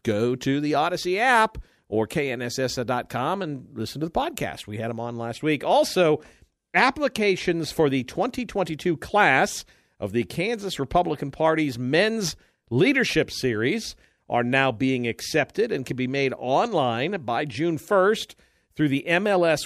go to the Audacy app or knss.com and listen to the podcast. We had them on last week. Also, applications for the 2022 class of the Kansas Republican Party's Men's Leadership Series are now being accepted and can be made online by June 1st through the MLS